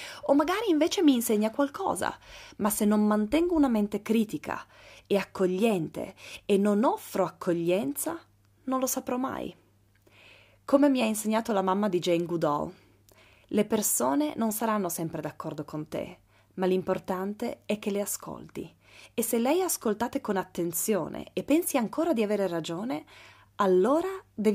o magari invece mi insegna qualcosa, ma se non mantengo una mente critica e accogliente e non offro accoglienza, non lo saprò mai. Come mi ha insegnato la mamma di Jane Goodall, le persone non saranno sempre d'accordo con te, ma l'importante è che le ascolti. E se lei ascoltate con attenzione e pensi ancora di avere ragione, allora devi